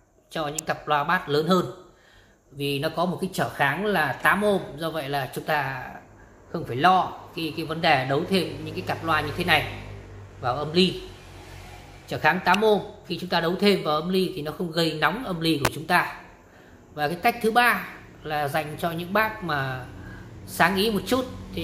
cho những cặp loa bass lớn hơn vì nó có một cái trở kháng là 8 ohm do vậy là chúng ta không phải lo khi cái vấn đề đấu thêm những cái cặp loa như thế này vào âm ly trở kháng 8 ohm khi chúng ta đấu thêm vào âm ly thì nó không gây nóng âm ly của chúng ta và cái cách thứ ba là dành cho những bác mà sáng ý một chút thì